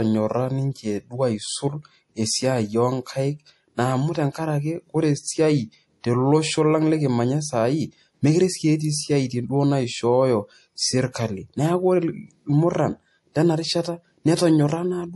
nenyora duo ninche aisul esiaai oonkaink . Naa amu tenkaraki ore esiaai tele Osho likimanya sai mokire si etii isiatin naishooyo sirkali . Niaku ore irmuran lena rishata tenyora